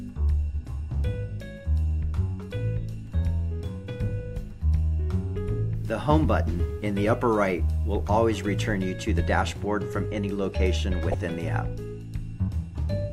The home button in the upper right will always return you to the dashboard from any location within the app.